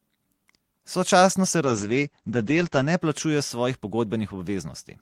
Sočasno se razve, da Delta ne plačuje svojih pogodbenih obveznosti.